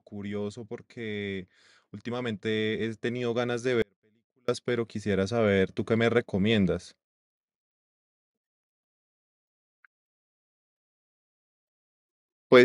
curioso porque últimamente he tenido ganas de ver pero quisiera saber, ¿tú qué me recomiendas? Pues